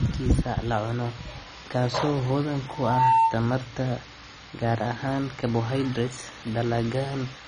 xididkiisu la cuno, kaasoo hodan ku ah tamarta gaar ahaan carbohydrates. Dalaggan